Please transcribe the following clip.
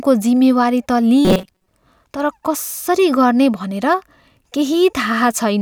जिम्मेवारी त लिएँ, तर कसरी गर्ने भनेर केही थाहा छैन।